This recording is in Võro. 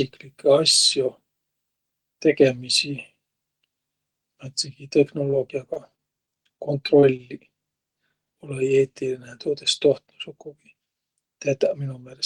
isiklikkõ asjo, tegemiisi määntsegi teknoloogiaga kontrolliq? Olõ-õi eetiline. Tuud es tohtnuq sukugi tetäq. Mu meelest